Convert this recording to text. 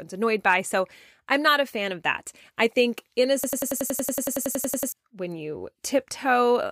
annoyed by so i'm not a fan of that i think in a when you tiptoe